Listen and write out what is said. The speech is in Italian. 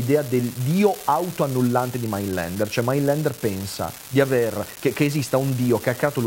l'idea del dio autoannullante di Mindlander, cioè Mindlander pensa di aver, che, che, esista un dio che ha creato